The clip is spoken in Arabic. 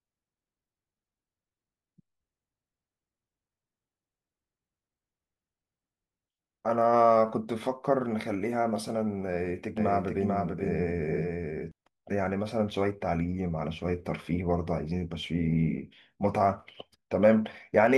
انا كنت بفكر نخليها مثلا آه، تجمع ما بين آه، يعني مثلا شوية تعليم على شوية ترفيه برضه عايزين يبقى فيه متعة تمام يعني